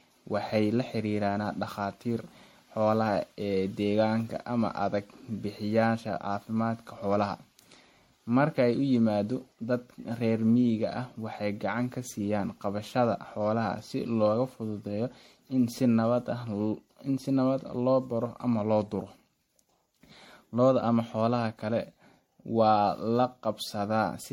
waxey laxiriran daqatir xolaha ee deganka ama adag bixiyasha cafimatka xoalaha, markey uimado dad rer mig ahh waxey gacan kasiayan qabashadha xolaha si loga fudhudheyo in si nabad ahh loduro, looda ama xolaha kale walaqabsadha si